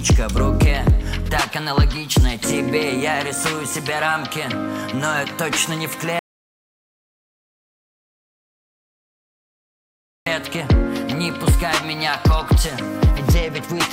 в руках так аналогично тебе Я рисую себе рамки, но я точно не в клетке ветки Не пускай в меня когти, девять